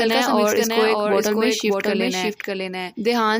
हल्का सा मिक्स करना है और इसको एक बोतल में शिफ्ट कर लेना है